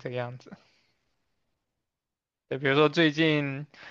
这个样子。就比如说最近